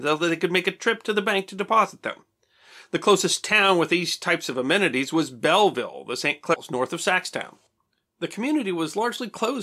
until they could make a trip to the bank to deposit them. The closest town with these types of amenities was Belleville, the St. Clair miles north of Saxtown. The community was largely closed